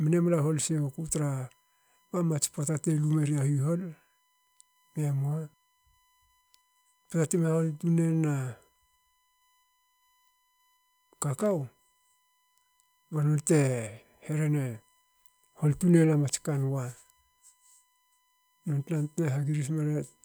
Mne mla hol senuku tra ba mats pota te lueri a hihol. be mua pota teme hahol tune nin a kakou. ba non te hrene hol tun ela mats kanwa non tan teme hagiris menen